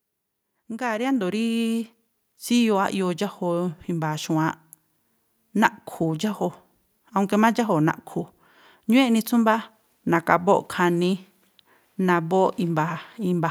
Ŋgáa̱ rí ándo̱ ríí tsíyoo áꞌyoo dxájuu i̱mba̱a̱ xúwáánꞌ, naꞌkhu̱u̱ dxájuu̱, aunke má dxájuu̱ naꞌkhu̱u̱, ñúúꞌ eꞌni tsú mbáá, na̱kábóo̱ꞌ khaníí, nabóóꞌ i̱mba̱a̱ i̱mba̱